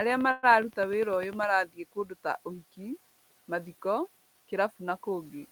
Arĩa mararuta wĩra ũyũ marathiĩ kũndũ ta ũhiki, mathiko, kirabu na kũngĩ